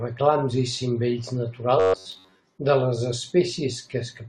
reclams i cimbells naturals de les espècies que es